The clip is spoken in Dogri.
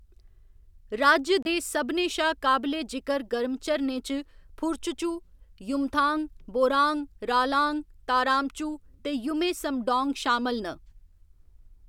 राज्य दे सभनें शा काबले जिकर गर्म झरनें च फुरचचू, युमथांग, बोरांग, रालांग, ताराम चू ते युमे समडौंग शामल न।